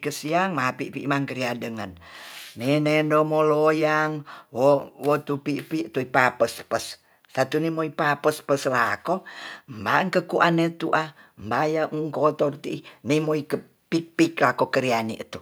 kesiang mapipi mangkria dengen menendom moloyang wo wotupipi tu papes-pes satuni pa pes-pes lako man kekuane tu'a mbaya unkotor ti'i nemoike pipikakokreani tu